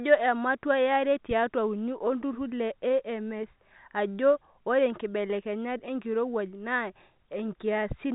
ematua yare tiatua uni olturrur le AMS ajo ore nkibelekenyat enkirowuaj naa ankiasin